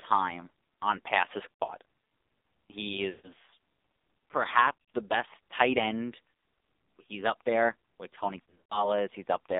time on passes caught. He is perhaps the best tight end. He's up there with Tony Gonzalez. He's up there